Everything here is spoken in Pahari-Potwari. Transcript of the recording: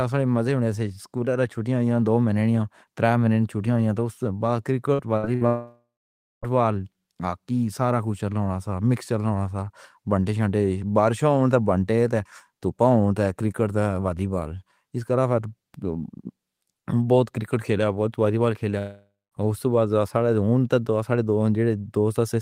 مزے سے سکول رکھا۔ چھُٹیاں آئیں یا دو مہینے یا تھوڑے مہینے چھُٹیاں آئیں گی، تو اِس بعد کرکٹ، والی بال، فٹبال، ہاکی سرا کو چلانا چاہیے۔ میکس چلانا چاہیے۔ بنٹے، ننٹے، بارشوں تک بنٹے تھے۔ دھوپ ہو تو کرکٹ، والی بال اِس کرا سکتا ہے۔ تو بہت کرکٹ کھیلا، بہت والی بال کھیلا۔ اِس کے بعد صرف ساڑھے دو... ساڑھے دو ہیں جو